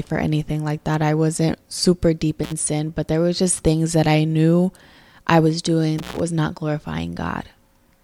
or anything like that. I wasn't super deep in sin, but there was just things that I knew I was doing was not glorifying God.